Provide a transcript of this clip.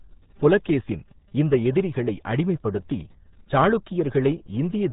புலகேசின், இந்த எதிரிகளை அடிமைப்படுத்தி சாளுக்கியர்களை இந்திய